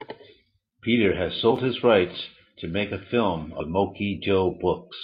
Peter has sold his rights to make a film the Mokee Joe books.